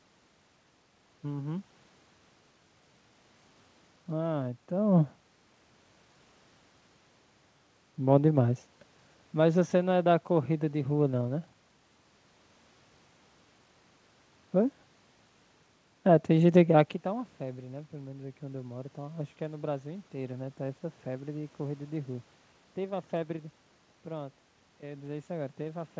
Uhum. Ah, então, bom demais. Mas você não é da corrida de rua, não, né? É, tem gente aqui, aqui tá uma febre, né? Pelo menos aqui onde eu moro, tá, acho que é no Brasil inteiro, né? Tá essa febre de corrida de rua. Teve a febre de... Pronto, eu ia dizer isso agora. Teve a